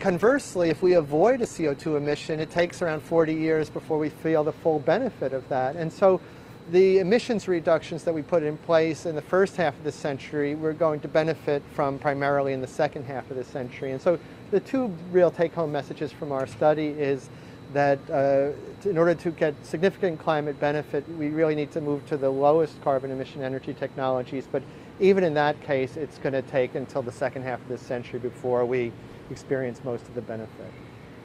conversely, if we avoid a CO2 emission, it takes around 40 years before we feel the full benefit of that. And so the emissions reductions that we put in place in the first half of the century, we're going to benefit from primarily in the second half of the century. And so the two real take-home messages from our study is that uh, in order to get significant climate benefit, we really need to move to the lowest carbon emission energy technologies. But even in that case, it's going to take until the second half of this century before we experience most of the benefit.